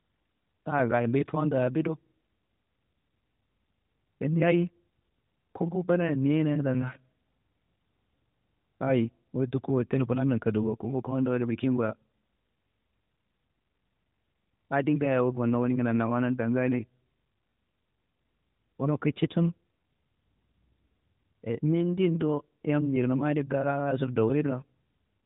fuwun dammi tendiayi kumbu fadaya ni lartanga, hayi wuyi tuku hotel filanun koduko, kumbu kondo adi bikin baa. Adi ngaayo wuyi konnuwi wuni kinanna mana kanga adi wuro kici tunu, ni ndido yam njirnuma adi ndarraso dowuyi do,